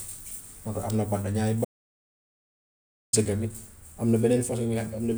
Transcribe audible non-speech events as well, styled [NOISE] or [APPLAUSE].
[NOISE] moom tam am na banta ñaari banta sëgga bi am na beneen façon yi nga xam ne am na